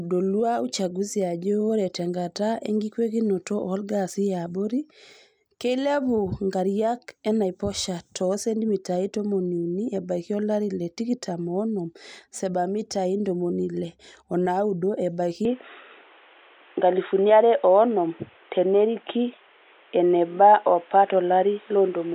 uchungusi ajo ore tenkata enkingwekinoto olgaasi yaabori, keilepu nkariak enaiposha too sentimitai tomoniuni ebaiki olri le 2050 o sebtimitai ntomoni ile onaaudo ebaiki 2100 teniirki eneba apa tolari le 200.[long